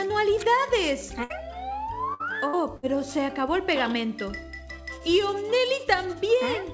manualidades. Oh, pero se acabó el pegamento. Y Omneli también.